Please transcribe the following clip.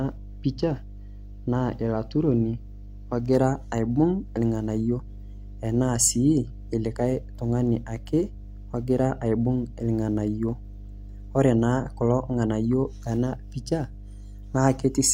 picha, naa olaturoni ogira aibung' ilng'anayio, anaa sii likai tung'ani ake ogira aibung' ilng'anayo. Ore naa kulo ng'anayio tena pisha naa ketii